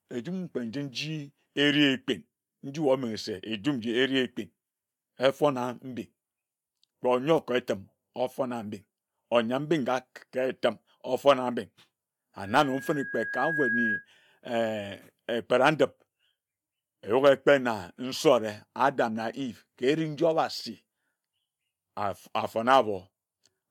ejim kpe njin nji erepin nji wae omenghe se njum nji ere ekpin efona mbing kpe onyor ke etim ofonar mbing onyam mbingha ke etim ofonar mbing ana norfina kpe ka nwed nyi eeh ekpagah ndip eyuk ekpe na nsore Adam na eve ke ere nju obasi af afonor abor